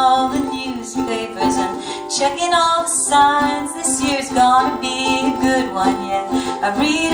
Checking all the signs, this year's gonna be a good one, yeah. I read